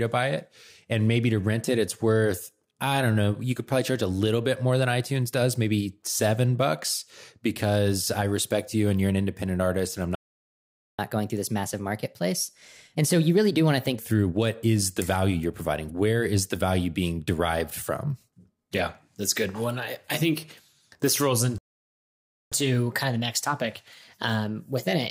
to buy it. And maybe to rent it, it's worth I don't know, you could probably charge a little bit more than iTunes does, maybe seven bucks, because I respect you and you're an independent artist and I'm not going through this massive marketplace. And so you really do want to think through what is the value you're providing? Where is the value being derived from? Yeah, that's good. Well, and I, I think this rolls into kind of the next topic um, within it